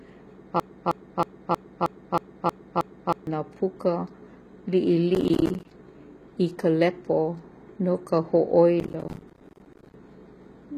nā puka li'ili'i i ka lepo no ka ho'oilo.